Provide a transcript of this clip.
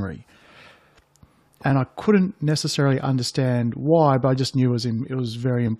And I couldn't necessarily understand why, but I just knew it was, it was very